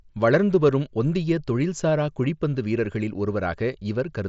வளர்ந்து வரும் ஒந்திய தொழில்சாரா குழிப்பந்து வீரர்களில் ஒருவராக இவர்